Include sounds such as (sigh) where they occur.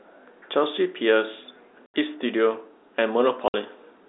(noise) Chelsea Peers Istudio and Monopoly (noise)